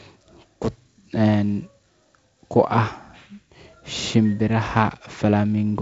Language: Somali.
ku ah shimbiraha flamingos,